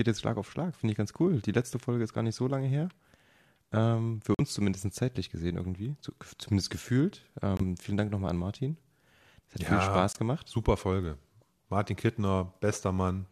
geht jetzt Schlag auf Schlag, finde ich ganz cool. Die letzte Folge ist gar nicht so lange her. Ähm, für uns zumindest zeitlich gesehen irgendwie, zumindest gefühlt. Ähm, vielen Dank nochmal an Martin es hat ja, viel Spaß gemacht. Super Folge. Martin Kittner, bester Mann.